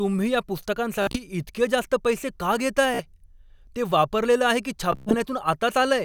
तुम्ही या पुस्तकांसाठी इतके जास्त पैसे का घेताय? ते वापरलेलं आहे की छापखान्यातून आताच आलंय?